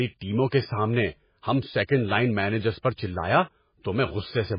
ٹیموں کے سامنے ہم سیکنڈ لائن مینیجرز پر چلایا تو میں غصے سے